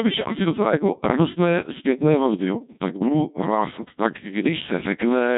bych, že asi docela jako radostné zpětné vazby, jo. Tak budu hlásat. Tak když se řekne